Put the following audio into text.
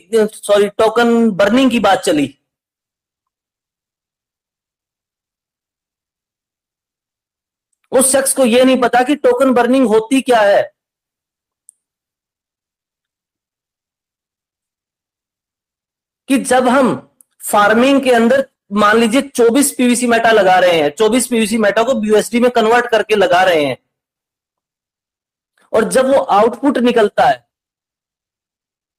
sorry token burning की बात चली उस शख्स को यह नहीं पता कि टोकन बर्निंग होती क्या है कि जब हम फार्मिंग के अंदर मान लीजिए 24 पीवीसी मेटा लगा रहे हैं 24 पीवीसी मेटा को बीएसडी में कन्वर्ट करके लगा रहे हैं और जब वो आउटपुट निकलता है